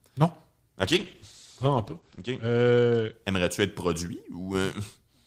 Non. OK. Prends pas. Ok. Euh, Aimerais-tu être produit ou. Euh,